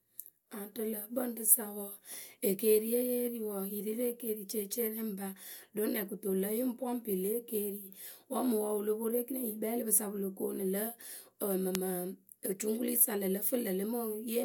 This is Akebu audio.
Aŋ rǝ lǝ̌ kpǝŋ rǝ sa wǝǝ ekeeriye ye ri yǝ ri rǝ ekeericeeceyǝ rɛ ŋpa ɖo nɛ kɨto ŋlǝ yǝ ŋ pɔŋpɩ lě ekeeri wǝ́ mɓŋ wǝ wǝ lo po ru ekini enyikpɛɛlɩpǝ sa pǝ lo koonu lǝ ǝ mɨmǝǝ ocuŋkuluyǝ sa lǝ lǝ fǝ ŋlǝ lǝ mǝ yee